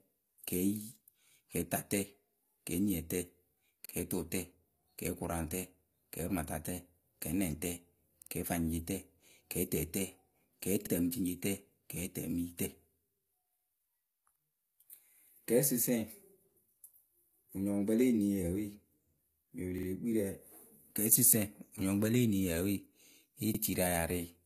kɛɛyi, kɛɛtatǝ, kɛɛniǝtǝ, kɛɛtʊʊtǝ, kɛɛkʊraŋtǝ, kɛɛprɩmatatǝ, kɛɛnɛŋtǝ, kɛɛfaŋceŋceŋtǝ, kɛɛtǝtǝ, kɛɛtǝmǝceŋceŋtǝ, kɛɛtǝmɨyitǝ. Kɛɛsɨsǝŋ wǝnyɔŋkpǝ le eni yǝ we kɛɛsɨsǝŋ wǝnyɔŋkpǝ le eni yǝwe, yée ti rǝ anyarɩ,